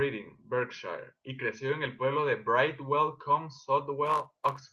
Reading, Berkshire, y creció en el pueblo de Brightwell-cum-Sotwell,